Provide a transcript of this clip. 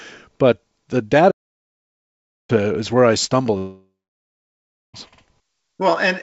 the data to, is where I stumble, Well, and